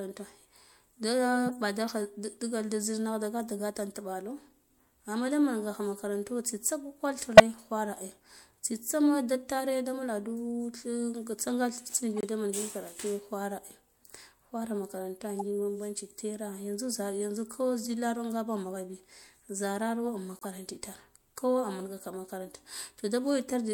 makaranta nda padalkha ndigal da zil na da gata gata ntu intibalo amma da menga kho makaranta tsitsa kwa kwature khwara si tsitsa ma da tare damuladu tsitsa in tsintsina daman ngik karatu khwara ai khwara makaranta ngik banbanci tera yanzu zamani yanzu ko zilaro ngaba mugha bi zararo makaranta itar nkho a manga makaranta to da mɓo itar da